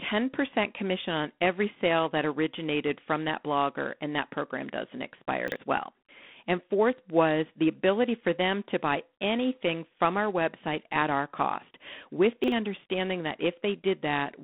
10% commission on every sale that originated from that blogger, and that program doesn't expire as well. And fourth was the ability for them to buy anything from our website at our cost, with the understanding that if they did that,